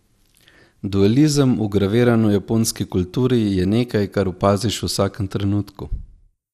Dualizem, vgraviran v japonski kulturi, je nekaj, kar opaziš v vsakem trenutku.